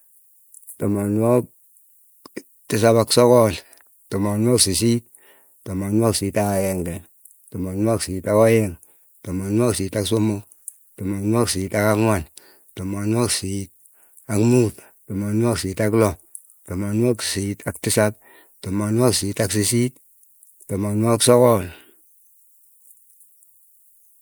tamanwagik sisit tamanwagik sisit ak ageng'e, tamanwagik sisit ak aeng, tamanwagik sisit ak somok, tamanwagik sisit ak angwan, tamanwagik sisit ak muut, tamanwagik sisit ak loo, tamanwagik sisit ak tisap tamanwagik sisit ak sisit, tamanwagik sogol,